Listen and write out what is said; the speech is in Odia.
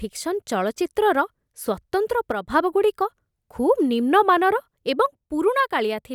ଫିକ୍ସନ୍ ଚଳଚ୍ଚିତ୍ରର ସ୍ୱତନ୍ତ୍ର ପ୍ରଭାବଗୁଡ଼ିକ ଖୁବ୍ ନିମ୍ନ ମାନର ଏବଂ ପୁରୁଣାକାଳିଆ